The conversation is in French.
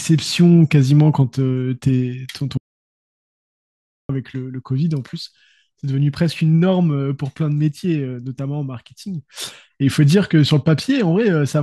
exception quasiment quand euh, t'es- ton, ton avec le, le Covid en plus, c'est devenu presque une norme euh, pour plein de métiers, euh, notamment en marketing. Et il faut dire que sur le papier, en vrai, euh, ça